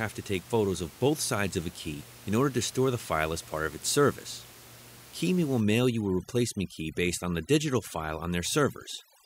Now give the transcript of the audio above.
have to take photos of both sides of a key in order to store the file as part of its service. KeyMe will mail you a replacement key based on the digital file on their servers.